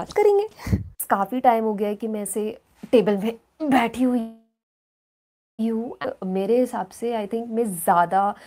बाद करेंगे काफ़ी टाइम हो गया है कि मैं ऐसे टेबल में बैठी हुई हूँ मेरे हिसाब से आई थिंक मैं ज़्यादा